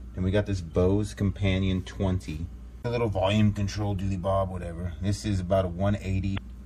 And we got this Bose Companion 20 the little volume control dilly bob whatever this is about a 180